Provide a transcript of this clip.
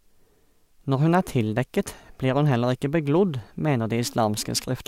Når hun er tildekket, blir hun heller ikke beglodd , mener de islamske